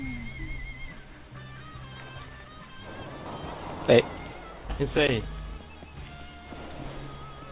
Hey. Insane.